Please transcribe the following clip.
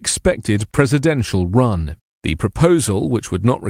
expected presidential run. The proposal, which would not